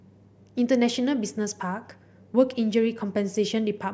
International Business Park Work Injury Compensation Department